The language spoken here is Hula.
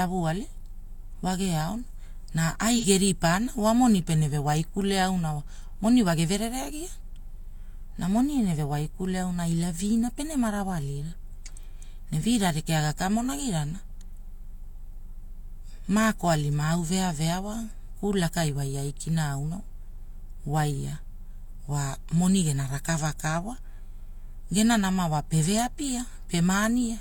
lavu ali, wage aona. Na ai geripana wa moni peneve waikule auna wa, moni wa geverere agiana. Na moni ene vewaikule aura wa ila viina penema rawalira. Vira rekea gakamonagirana. Maoko ali maau veavea wa, kulakaiwai aikina auna, waia. Wa moni gena rakava ka wa, gena nama wa peve apia, pema ania,